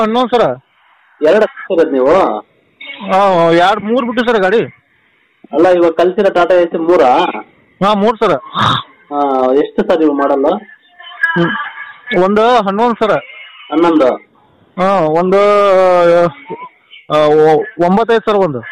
ಹನ್ನೊಂದು ಸರ ನೀವು ಬಿಟ್ಟು ಸರ್ ಗಾಡಿ ಅಲ್ಲ ಇವಾಗ ಟಾಟಾ ಎಸಿ ಮೂರಾ ಒಂದು ಹನ್ನೊಂದು ಸರ ಹನ್ನೊಂದು ಒಂದು ಒಂಬತ್ತೈದು ಸರ್ ಒಂದು